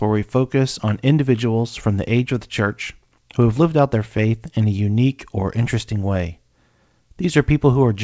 where we focus on individuals from the age of the church who have lived out their faith in a unique or interesting way. These are people who are